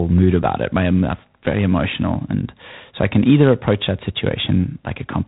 mood about it. I'm very emotional, and so I can either approach that situation like a